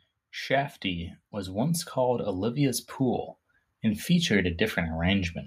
"Shafty" was once called "Olivia's Pool", and featured a different arrangement.